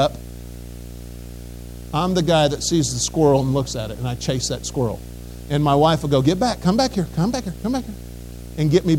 Up? I'm the guy that sees the squirrel and looks at it and I chase that squirrel. And my wife will go, get back, come back here, come back here, come back here, and get me